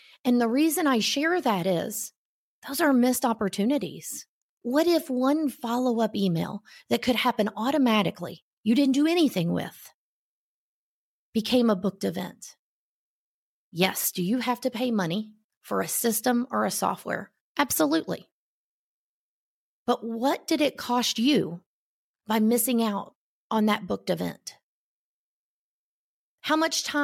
And the reason I share that is those are missed opportunities. What if one follow up email that could happen automatically, you didn't do anything with, became a booked event? Yes, do you have to pay money for a system or a software? Absolutely. But what did it cost you by missing out on that booked event? How much